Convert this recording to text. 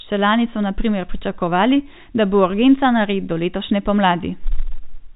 Še lani so na primer pričakovali, da bo urgenca nared do letošnje pomladi.